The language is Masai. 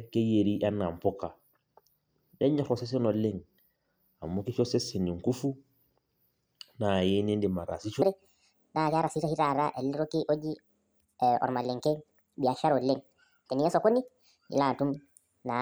keyieri enaa impuka nenyor osesen oleng amu kesiho osesen inguvu naai nindim ataasishore naa keeta sii oshi taata ele toki oji ormalenge biashara oleng tniya sokini lino atum